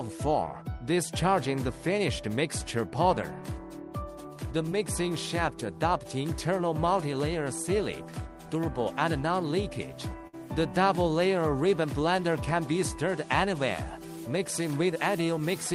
for discharging the finished mixture powder. The mixing shaft adopts internal multi-layer sealing, durable and non-leakage. The double-layer ribbon blender can be stirred anywhere mixing with ideal mixing